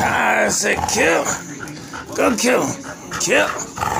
say kill. Go kill, kill.